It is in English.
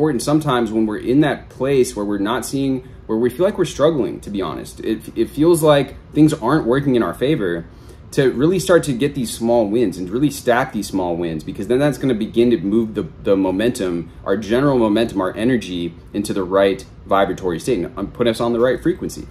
important sometimes when we're in that place where we're not seeing, where we feel like we're struggling, to be honest. It, it feels like things aren't working in our favor to really start to get these small wins and really stack these small wins because then that's going to begin to move the, the momentum, our general momentum, our energy into the right vibratory state and um, put us on the right frequency.